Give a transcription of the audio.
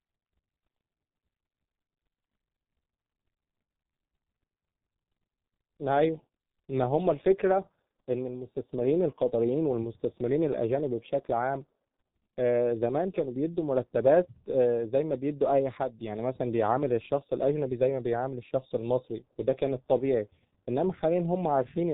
ايوه ما هم الفكره ان المستثمرين القطريين والمستثمرين الاجانب بشكل عام آه، زمان كانوا بيدوا مرتبات آه، زي ما بيدوا اي حد يعني مثلا بيعامل الشخص الاجنبي زي ما بيعامل الشخص المصري وده كان الطبيعي انما حاليا هم عارفين